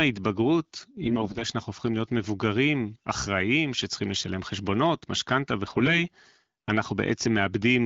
ההתבגרות, עם העובדה שאנחנו הופכים להיות מבוגרים, אחראיים, שצריכים לשלם חשבונות, משכנתה וכולי, אנחנו בעצם מאבדים